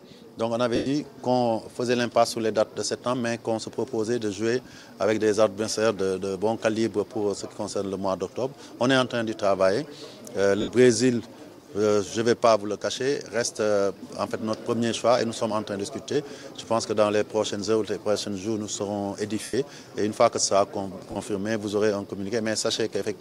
Donc on avait dit qu'on faisait l'impasse sur les dates de septembre, mais qu'on se proposait de jouer avec des adversaires de, bon calibre pour ce qui concerne le mois d'octobre. On est en train de travailler. Euh, le Brésil euh, je ne vais pas vous le cacher, reste euh, en fait notre premier choix et nous sommes en train de discuter. Je pense que dans les prochaines heures ou les prochains jours, nous serons édifiés et une fois que ça sera confirmé, vous aurez un communiqué. Mais sachez qu'effectivement,